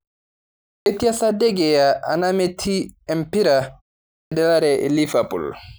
ketii sa Degea anaa metii empira eddalare lifapul